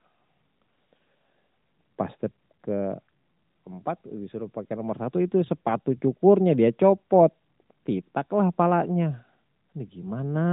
Pas step ke empat, disuruh pakai nomor satu itu sepatu cukurnya dia copot, pitak lah palanya. Ini gimana